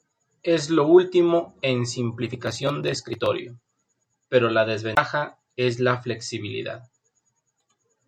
Es lo último en simplificación de escritorio, pero la desventaja es la flexibilidad.